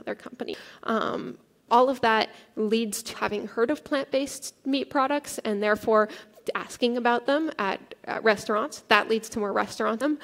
other companies. Um, all of that leads to having heard of plant based meat products and therefore asking about them at, at, restaurants. That leads to more restaurants them.